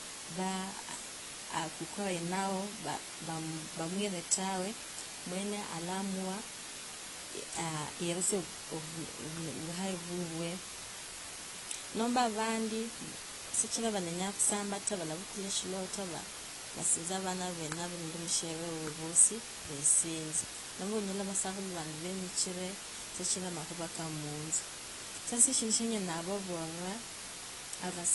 vaa avuko wenayo vamwire tawe, mwene alaamua yerusie ovuu ovuhai vuvwe. nomba vonti shichira valenyanga khusamaba taa, valaa vuku eshilotowa, vasitse avana nende mushere vosi vesitse. sasa eshindu shenyala navavorera